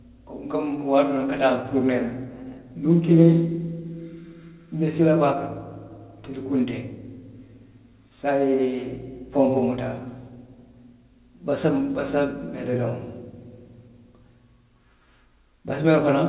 komi, waatoo miŋ nka taa turinee la, luŋ kiliŋ. nbe sila baa kaŋ. tili kuntee. saa ye fenkoo muta basa, basa meleleŋo,